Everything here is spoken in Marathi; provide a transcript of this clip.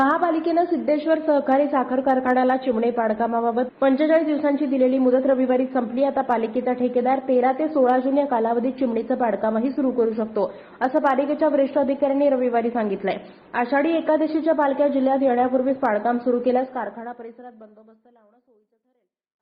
महापालिकेनं सिद्धेश्वर सहकारी साखर कारखान्याला चिमणे पाडकामाबाबत पंचेचाळीस दिवसांची दिलेली मुदत रविवारी संपली आता पालिकेचा ठेकेदार तेरा ते सोळा जून या कालावधीत चिमणीचं पाडकामही सुरू करू शकतो असं पालिकेच्या वरिष्ठ अधिकाऱ्यांनी रविवारी सांगितलंय आषाढी एकादशीच्या पालख्या जिल्ह्यात येण्यापूर्वीच पाडकाम सुरू केल्यास कारखाना परिसरात बंदोबस्त लावणं सोयीचं ठरेल